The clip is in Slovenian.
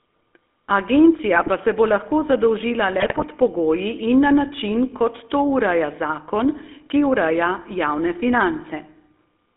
Agencija pa se bo lahko zadolžila le pod pogoji in na način, kot to ureja zakon, ki ureja javne finance.